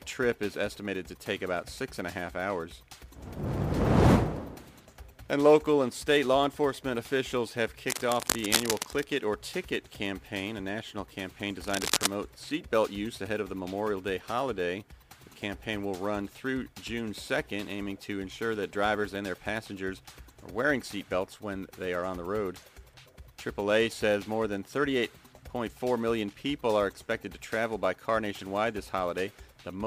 trip is estimated to take about six and a half hours. And local and state law enforcement officials have kicked off the annual Click It or Ticket campaign, a national campaign designed to promote seatbelt use ahead of the Memorial Day holiday. The campaign will run through June 2nd, aiming to ensure that drivers and their passengers are wearing seatbelts when they are on the road. AAA says more than 38 4 million people are expected to travel by car nationwide this holiday, the